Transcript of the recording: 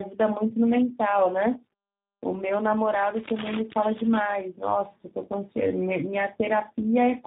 ajuda muito no mental, né? O meu namorado também me fala demais. Nossa, eu tô com ansiedade. Mi- Minha terapia é